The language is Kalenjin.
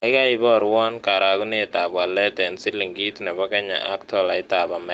Gagai iborwon karagunetap walet eng' silingit ne po kenya ak tolaitap